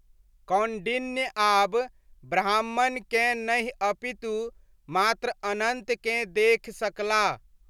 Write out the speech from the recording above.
कौण्डिन्य आब ब्राह्मणकेँ नहि अपितु मात्र अनन्तकेँ देखि सकलाह।